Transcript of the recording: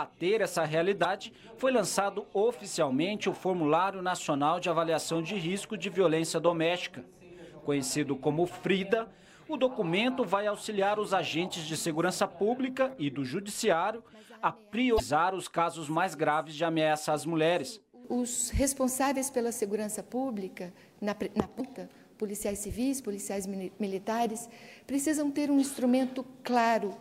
essa realidade, foi lançado oficialmente o Formulário Nacional de Avaliação de Risco de Violência Doméstica. Conhecido como FRIDA, o documento vai auxiliar os agentes de segurança pública e do judiciário a priorizar os casos mais graves de ameaça às mulheres. Os responsáveis pela segurança pública, na, na ponta, policiais civis, policiais militares, precisam ter um instrumento claro